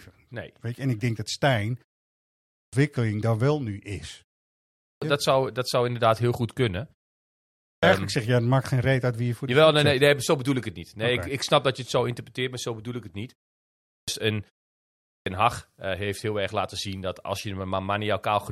Nee. Weet je? En ik denk dat Stijn ontwikkeling daar wel nu is. dat, zou, dat zou inderdaad heel goed kunnen. eigenlijk zeg je, het maakt geen reet uit wie je voor de Jawel, nee, nee, nee, zo bedoel ik het niet. Nee, ik, ik snap dat je het zo interpreteert, maar zo bedoel ik het niet. juist een Ten Hag eh, heeft heel erg laten zien dat als je er maar maniacaal